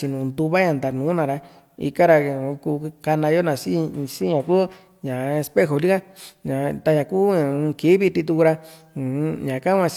sinu ntu´va ña nta nùù na ra ika ra kuu kana yo na sii ñaku a spejoli ka ñaa taña kuu kii viti tuka u-n ñaka hua